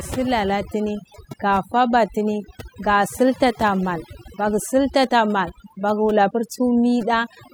sullala tini ga sulta ta ma bagwau wda por tso mida